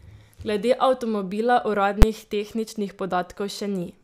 Glede avtomobila uradnih tehničnih podatkov še ni.